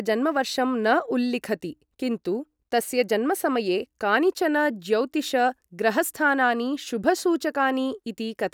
जन्मवर्षं न उल्लिखति, किन्तु तस्य जन्मसमये कानिचन ज्यौतिष ग्रहस्थानानि शुभसूचकानि इति